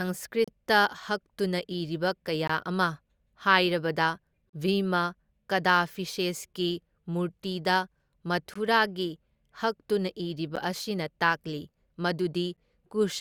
ꯁꯪꯁꯀ꯭ꯔꯤꯠꯇ ꯍꯛꯇꯨꯅ ꯏꯔꯤꯕ ꯀꯌꯥ ꯑꯃ, ꯍꯥꯏꯔꯕꯗ ꯚꯤꯃ ꯀꯥꯗꯐꯤꯁꯦꯁꯀꯤ ꯃꯨꯔꯇꯤꯗ ꯃꯊꯨꯔꯥꯒꯤ ꯍꯛꯇꯨꯅ ꯏꯔꯤꯕ ꯑꯁꯤꯅ ꯇꯥꯛꯂꯤ ꯃꯗꯨꯗꯤ ꯀꯨꯁꯟ